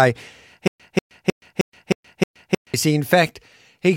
He's racing? In fact, he